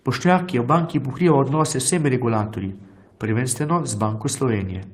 Bošnjak je v banki pokrival odnose z vsemi regulatorji, prvenstveno z Banko Slovenije.